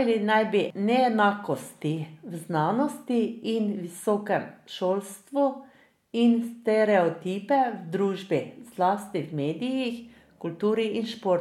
naj bi neenakosti v znanosti in visokem šolstvu in stereotipe v družbi, zlasti v medijih, kulturi in športu.